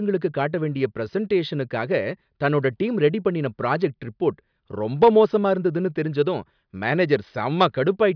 காட்ட வேண்டிய பிரசன்டேஷனுக்காக தன்னோட டீம் ரெடி பண்ணுன புராஜெக்ட் ரிப்போர்ட் ரொம்ப மோசமா இருந்ததுன்னு தெரிஞ்சதும் மேனேஜர் செம்ம கடுப்பாயிட்டாரு